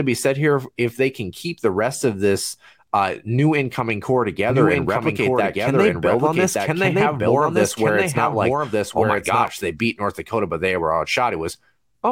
to be said here if, if they can keep the rest of this uh, new incoming core together and replicate that? Can they build on this? Can they have more of this where it's not like, oh my gosh, they beat North Dakota, but they were outshot? It was,